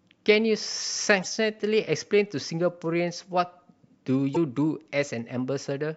can you succinctly explain to Singaporeans what do you do as an ambassador